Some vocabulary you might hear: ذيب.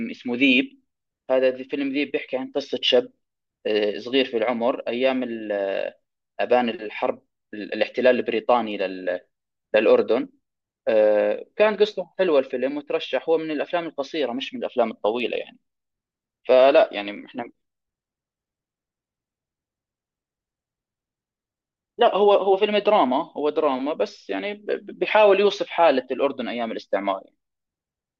اسمه ذيب هذا ذي- فيلم ذيب بيحكي عن قصه شاب آه، صغير في العمر ايام ال- آه، آبان الحرب ال- الاحتلال البريطاني لل- للاردن آه، كان قصته حلوه الفيلم وترشح هو من الافلام القصيره مش من الافلام الطويله يعني فلا يعني احنا لا هو هو فيلم دراما هو دراما بس يعني ب- ب- بيحاول يوصف حاله الاردن ايام الاستعمار يعني.